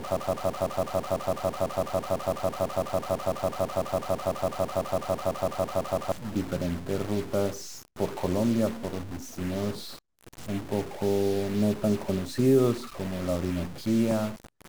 enfocado diferentes rutas por Colombia, por destinos un poco no tan conocidos como la Orinoquía